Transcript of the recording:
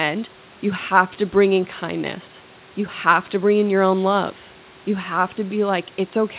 end. You have to bring in kindness. You have to bring in your own love. You have to be like, it's